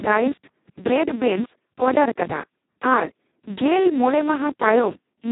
diced broad beans ᱚᱰᱟᱨᱟᱠᱟᱫᱟ ᱟᱨᱜᱮᱞ ᱢᱚᱲᱮ ᱢᱟᱦᱟ ᱛᱟᱭᱚᱢ